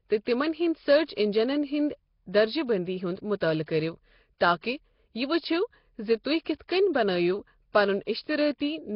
تہٕ تِمن ہٕنٛدۍ سٔرٕچ اینجنَن ہنٛدِ درجہِ بندی ہُنٛد مُطٲلعہٕ کٔرِو تاکہِ یہِ ؤچھو زِ تُہۍ کِتھ کٔنۍ بنٲیِو پنُن اشتٕرٲتی